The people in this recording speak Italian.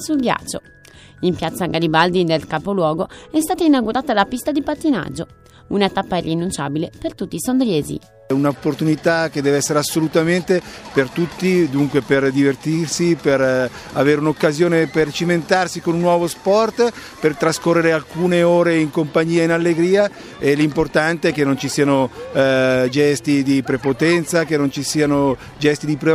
sul ghiaccio. In piazza Garibaldi del capoluogo è stata inaugurata la pista di pattinaggio, una tappa irrinunciabile per tutti i sondriesi. Un'opportunità che deve essere assolutamente per tutti, dunque per divertirsi, per eh, avere un'occasione per cimentarsi con un nuovo sport, per trascorrere alcune ore in compagnia e in allegria e l'importante è che non ci siano eh, gesti di prepotenza, che non ci siano gesti di